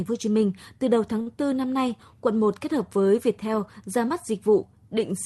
phố Hồ Chí Minh, từ đầu tháng 4 năm nay, quận 1 kết hợp với Viettel ra mắt dịch vụ định